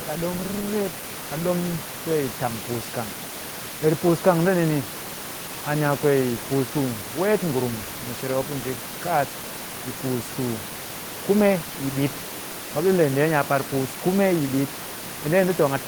a ɗom riret. A ɗom kwee tam puus kang. Peeɗi puus kang ndeni ni, a ni a kwee puus ku weet ngurum mushere mop ɗi nji kaat yi puus ku kume yi ɓit. Mop ɗi le ndeeni a par puus kume yi ɓit. Ɓe ndeeni ɗi tong a